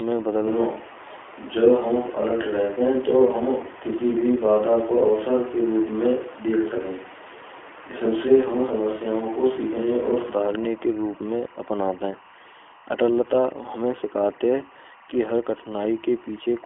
ma bdalno jab hum alat rhte h to hum kisi bhi badha ko avsar ke roop ma dekh saken. In sabse hum samasyao ko sikhne aur sudharne ke roop m apnate. Atlata hame sikhate h ki har kathnayi ke piche